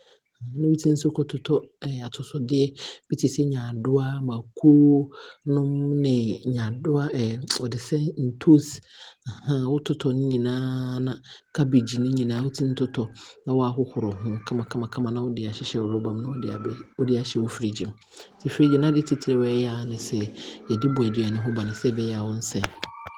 Ne wotumi nso kɔtotɔ atosodeɛ bi tesɛ nyaadoa, mako nom ne nyaadoa ne ɔde sɛn ntoosi wototɔ ne nyinaa, ne cabbage no nyinaa wotumi totɔ na waahohoro ho kama kama na wode aahyehyɛ rubber mu na wode aahyɛ wo fridge mu. Nti fridge naadeɛ titire a ɛyɛ aa ne sɛ, yɛde bɔ aduane ho bane sɛ ɛbɛyɛ a ɔnsɛe.